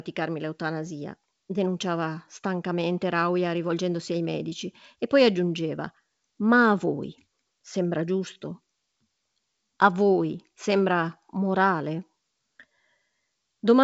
praticarmi l'eutanasia, denunciava stancamente Rauia rivolgendosi ai medici, e poi aggiungeva, ma a voi sembra giusto? A voi sembra morale? Domanda